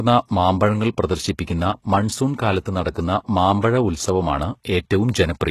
മാമ്പഴങ്ങൾ പ്രദർശിപ്പിക്കുന്ന മൺസൂൺ കാലത്ത് നടക്കുന്ന മാമ്പഴ ഉത്സവമാണ് ഏറ്റവും ജനപ്രിയം.